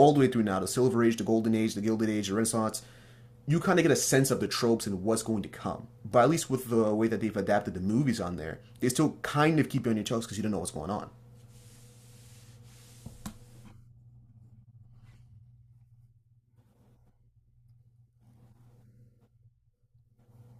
all the way through now the Silver Age, the Golden Age, the Gilded Age, the Renaissance. You kind of get a sense of the tropes and what's going to come. But at least with the way that they've adapted the movies on there, they still kind of keep you on your toes because you don't know what's going on.